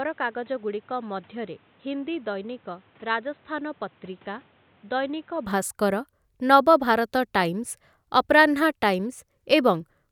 ଖବରକାଗଜଗୁଡ଼ିକ ମଧ୍ୟରେ ହିନ୍ଦୀ ଦୈନିକ ରାଜସ୍ଥାନ ପତ୍ରିକା, ଦୈନିକ ଭାସ୍କର, ନବଭାରତ ଟାଇମ୍ସ, ଅପ୍ରନ୍ହା ଟାଇମ୍ସ ଏବଂ